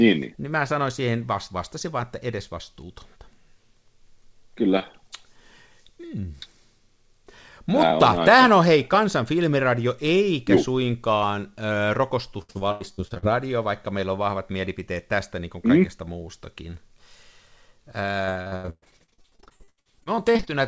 Niin, niin. niin mä sanoin siihen, vast, vastasin vaan, että edes vastuutonta. Kyllä, Hmm. Mutta on tämähän aika. on hei Kansan filmiradio, eikä Juh. suinkaan ö, rokostusvalistusradio, vaikka meillä on vahvat mielipiteet tästä niin kuin mm. kaikesta mm. muustakin. Öö, me on tehty näitä